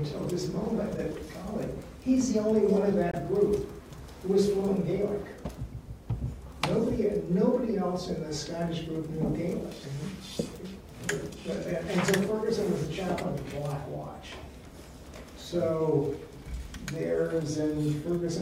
until this moment that, golly, he's the only one in that group who is fluent Gaelic. Nobody, nobody else in the Scottish group knew Gaelic. Uh, and so Ferguson was a chaplain of the Black Watch. So there's, and Ferguson